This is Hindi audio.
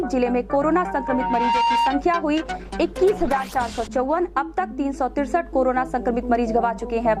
जिले में कोरोना संक्रमित मरीजों की संख्या हुई इक्कीस अब तक तीन कोरोना संक्रमित मरीज गवा चुके हैं